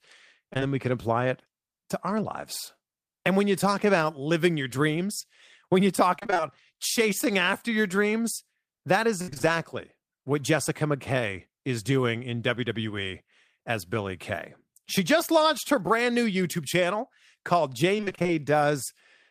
and then we can apply it to our lives. And when you talk about living your dreams, when you talk about chasing after your dreams, that is exactly what Jessica McKay is doing in WWE as Billie Kay. She just launched her brand new YouTube channel called Jay McKay Does